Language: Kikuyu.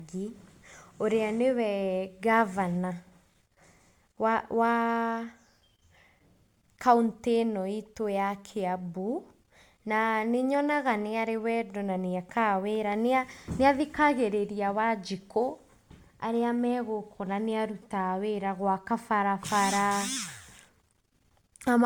ũrĩa nĩwe Gavana, wa wa, kauntĩ ĩno itũ ya Kiambu na nĩ nyonaga nĩ arĩ wendo na nĩ ekaga wĩra nĩathikagĩrĩria Wanjikũ, arĩa megũkũ na nĩ arutaga wĩra gwaka barabara, na